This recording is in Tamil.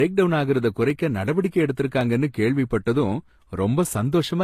பிரேக்டவுன் ஆகுறத குறைக்க நடவடிக்கை எடுத்திருக்காங்கன்னு கேள்விப்பட்டதும் ரொம்ப சந்தோஷமா